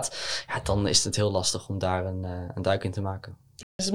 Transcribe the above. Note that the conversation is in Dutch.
ja, dan is het heel lastig om daar een, eh, een duik in te maken. Ja, dus het moet